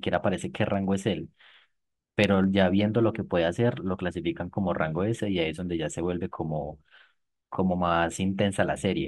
siquiera aparece qué rango es él. Pero ya viendo lo que puede hacer, lo clasifican como rango S y ahí es donde ya se vuelve como como más intensa la serie.